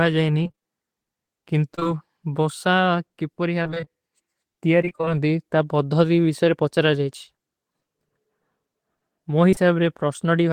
ଜାଯେ ନୀ, କିଂଟୁ ବସ୍ସା କିପରୀ ହାବେ ତିଯାରୀ କରନ ଦୀ, ତା ବଦ୍ଧାରୀ ଵିଶର ପଚ୍ଚରା ଜାଯେଚ। ମୋହୀ ସାହବରେ ପ୍ରସ୍ଣଡୀ